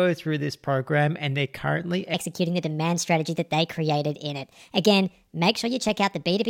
through this program and they're currently executing the demand strategy that they created in it. Again, make sure you check out the